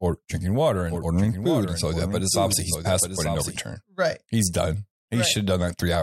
or drinking water and ordering food and stuff like that. But it's obviously he's past the point of no return. Right. He's done. He right. should have done that three